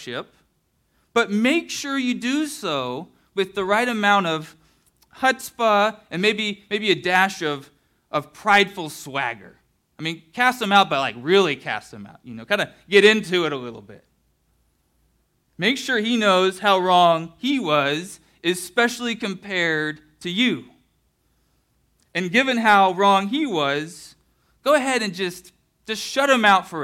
but make sure you do so with the right amount of chutzpah and maybe, maybe a dash of, of prideful swagger. I mean, cast them out, but like really cast them out, you know, kind of get into it a little bit. Make sure he knows how wrong he was, especially compared to you. And given how wrong he was, go ahead and just, just shut him out forever.